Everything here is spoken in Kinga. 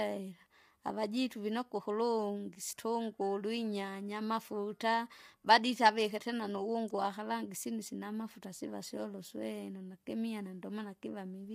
avajitu vinoku ukulungi situnguru, inyanya, amafuta. Bado ise avike tena nuwungu wakaranga isini sinamafuta siva syoluswena nakimiana ndomana kiva